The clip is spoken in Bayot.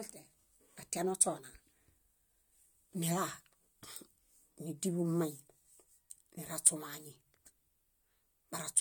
atianośona nila, níḃu mmai, niraśuwaañi. Baraśu